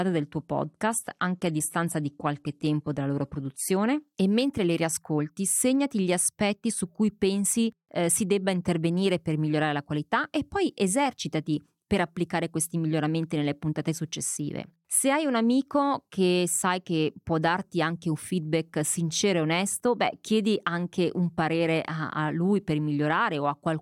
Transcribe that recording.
del tuo podcast, anche a distanza di qualche tempo dalla loro produzione, e mentre le riascolti, segnati gli aspetti su cui pensi eh, si debba intervenire per migliorare la qualità e poi esercitati per applicare questi miglioramenti nelle puntate successive. Se hai un amico che sai che può darti anche un feedback sincero e onesto, beh, chiedi anche un parere a, a lui per migliorare o a qualcun